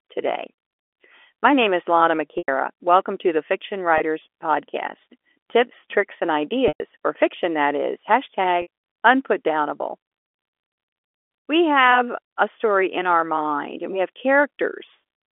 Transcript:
today. My name is Lana McAra. Welcome to the Fiction Writers Podcast. Tips, tricks, and ideas for fiction that is. Hashtag unputdownable. We have a story in our mind and we have characters